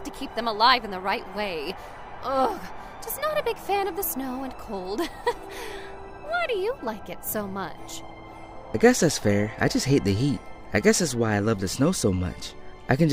to keep them alive in the right way. Ugh, just not a big fan of the snow and cold. why do you like it so much? I guess that's fair. I just hate the heat. I guess that's why I love the snow so much. I can